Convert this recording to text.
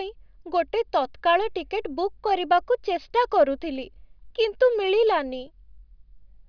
ଗୋଟେ Tatkal ticket book କରିବାକୁ ଚେଷ୍ଟା କରୁଥିଲି, କିନ୍ତୁ ମିଳିଲାନି ।